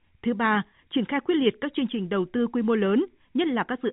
Thứ ba, triển khai quyết liệt các chương trình đầu tư quy mô lớn, nhất là các dự